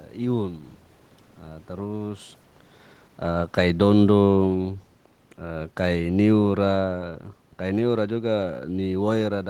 iun, a tarus a kai dondong, a kai niu ra, kai niura juga ni woira